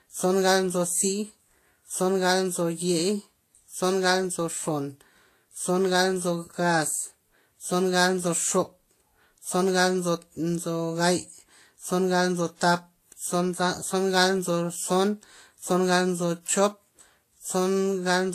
tson gal nzo zii' tson gal nzo yei tson gal nzo xon tson gal nzo gaz tson gal nzo xop tson gal nzo- nzo gay tson gal nzo thap tso- tson gal nzo zon tson gal nzo chop tson gal